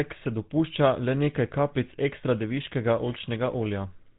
se dopušča le nekaj kapljic ekstra deviškega oljčnega olja.